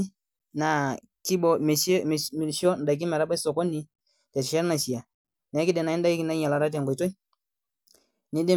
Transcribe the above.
lelo baribarani[csm]naa misho edaiki metabai sokoni terishata naishaa neeku kidim naaji ndaiki ainyialata tee nkoitoi nidim